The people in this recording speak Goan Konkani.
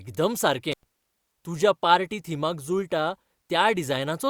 एकदम सारकें ! तुज्या पार्टी थिमाक जुळटा त्या डिजायनाचोच